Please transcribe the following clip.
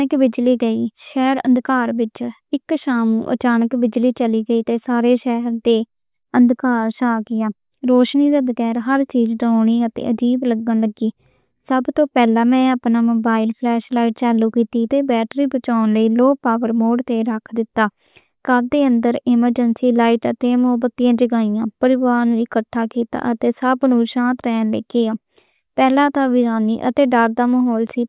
بجلی چلی گئی، شہر اندھکار وچ ڈُب گیا، سارے شہر تے اندھیرا چھا گیا۔ روشنی دے بغیر ہر چیز دھندلی اتے عجیب لگن لگی۔ سب توں پہلاں میں اپنا موبائل دی فلیش لائٹ چلا لئی تے بیٹری بچاون لئی لو پاور موڈ تے رکھ دتا۔ کار دے اندر ایمرجنسی لائٹ لائی تے موبائل تے گانے، پریوار اکٹھا کتا۔ اس نال ساڈے نوں شانت رہن لگا۔ پہلاں دی ویرانی اتے ڈر دا ماحول سی،